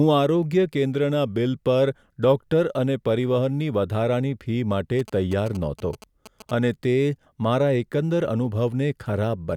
હું આરોગ્ય કેન્દ્રના બિલ પર ડૉક્ટર અને પરિવહનની વધારાની ફી માટે તૈયાર નહોતો, અને તે મારા એકંદર અનુભવને ખરાબ